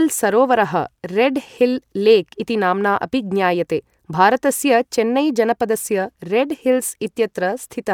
सरोवरः, Red Hill Lake इति नाम्ना अपि ज्ञायते, भारतस्य चेन्नै जनपदस्य रेड हिल्स् इत्यत्र स्थितः